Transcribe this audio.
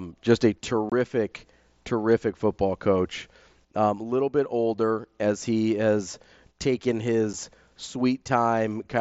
just a terrific, terrific football coach a um, little bit older as he has taken his sweet time, kind